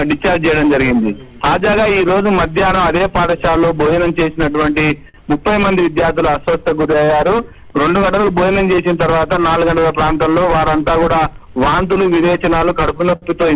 discharge చేయడం జరిగింది తాజాగా ఈ రోజు మధ్యాహ్నం అదే పాఠశాలలో భోజనం చేసినటువంటి ముప్పై మంది విద్యార్థులు అస్వస్థ గురయ్యారు రెండు గంటలు భోజనం చేసిన తర్వాత నాలుగు గంటల ప్రాంతంలో వారంతా కూడా వాంతులు విరేచనాలు కడుపు నొప్పితో